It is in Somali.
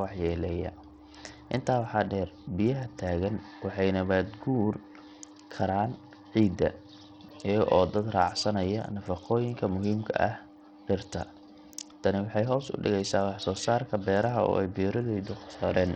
waxyeeleeya. Intaa waxaa dheer, biyaha taagan waxay nabaad guuri karaan ciidda, iyaga oo daad raacsanaya nafaqooyinka muhiimka u ah dhirta. Tani waxay hoos u dhigaysaa wax-soosaarka beeraha oo ay beeraleyda khasaareen.